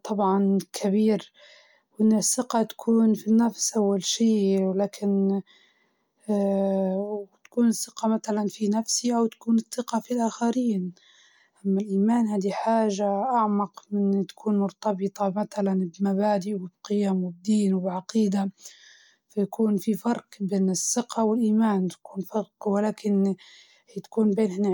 على التجربة والإطمئنان للشخص أو شيء معين، أما الإيمان فهذا شيء أعمق وأوسع ويتجاوز المنطق، يعتمد على القناعات والقوة الداخلية بدون الحاجة اللي إثبات ملموس، يعني الإيمان ممكن يكون في حاجة